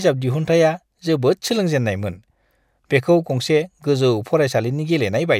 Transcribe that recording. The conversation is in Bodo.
नायजाब दिहुनथाया जोबोद सोलोंजेन्नायमोन। बेखौ गंसे गोजौ फरायसालिनि गेलेनाय